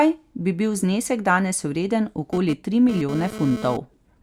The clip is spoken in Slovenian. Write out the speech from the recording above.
bi bil znesek danes vreden okoli tri milijone funtov.